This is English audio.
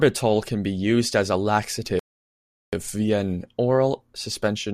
Sorbitol can be used as a laxative via an oral suspension